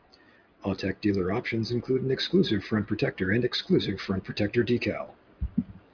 Autech dealer options include an exclusive front protector and exclusive front protector decal.